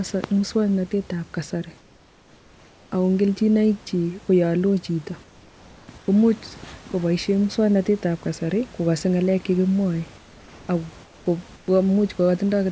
muswoknatetab kasari ako kelchinoik chi koyo loo chito, komuch kopoishe muswoknatetab kasari kokase ngalek che kimwae ako kaimuch katindoi kalamit